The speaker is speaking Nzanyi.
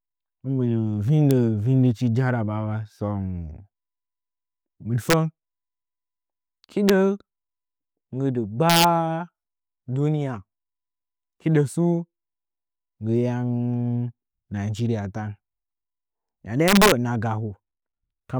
vindəə vindɨchi jarabawa səu mɨɗfəng hidə nggɨ dɨgba duniya hidə tsu nggɨ yau nageriya tan ya nden bo hɨna gaho